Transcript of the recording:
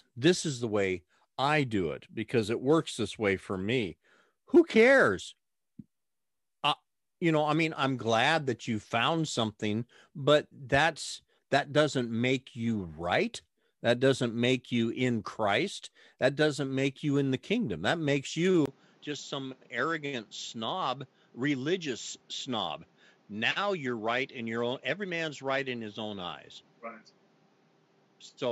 This is the way I do it because it works this way for me. Who cares? Uh, you know, I mean, I'm glad that you found something, but that's that doesn't make you right. That doesn't make you in Christ. That doesn't make you in the kingdom. That makes you just some arrogant snob, religious snob. Now you're right in your own, every man's right in his own eyes. Right. So